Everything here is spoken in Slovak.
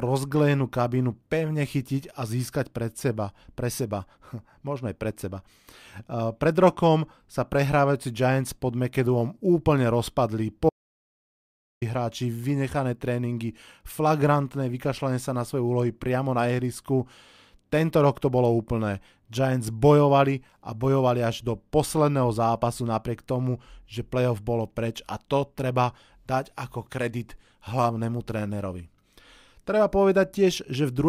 rozglenú kabínu pevne chytiť a získať pred seba, pre seba, možno aj pred seba. E, pred rokom sa prehrávajúci Giants pod Mekedovom úplne rozpadli, hráči, vynechané tréningy, flagrantné vykašľanie sa na svoje úlohy priamo na ihrisku. Tento rok to bolo úplné. Giants bojovali a bojovali až do posledného zápasu napriek tomu, že playoff bolo preč a to treba dať ako kredit hlavnému trénerovi. Treba povedať tiež, že v druhej